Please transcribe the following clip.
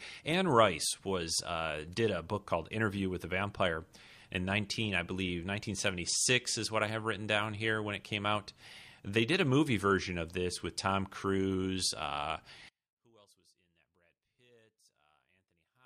Anne Rice was uh, did a book called Interview with the Vampire in 19, I believe, 1976 is what I have written down here when it came out. They did a movie version of this with Tom Cruise. Uh, who else was in that? Brad Pitt, Anthony